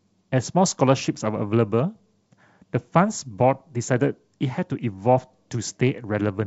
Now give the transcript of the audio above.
as more scholarships are available the fund's board decided it had to evolve to stay relevant